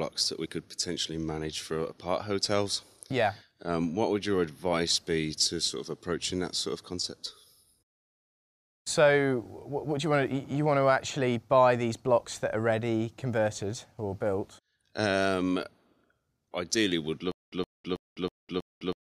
blocks that we could potentially manage for apart hotels? Yeah. Um, what would your advice be to sort of approaching that sort of concept? So what, do you want? To, you want to actually buy these blocks that are ready, converted or built? Um, ideally, would love the